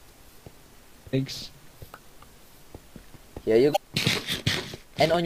Thanks. Here you And on